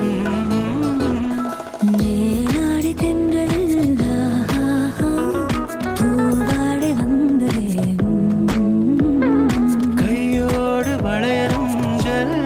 மேலாடை தென்றலில் பூவாடை வந்ததே கையோடு வளையலும் ஜல்